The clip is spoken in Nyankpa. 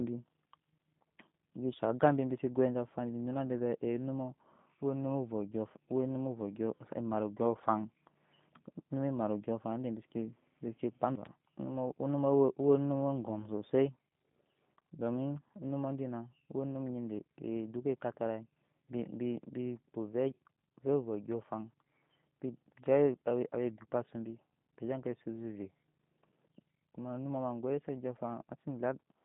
bi nabike shan aga bi se ga aje fah bi nana de vee nummo wo num ovee wo nun ovee sa mat ondyoo fan num maro ongyoofan ende bi zeke kpaa anum wo enum angom sosoi domi nummo dinna konyi nyi de vee dukka ekata rabibi kpoovee ondyoofan bije awa bikpa su bi kpaa egya ke zi zeze hasitation godese ondyɔɔfan